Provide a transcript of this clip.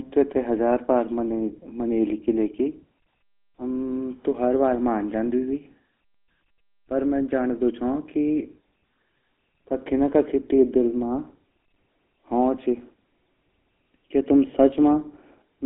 त्वेते हज़ार बार मनेली किलेकी, तू हर बार मान जांडदी पर मैं जाड़दू छौ की कखि ना कखि ते दिल मा हाँ ची क्या तुम सच मा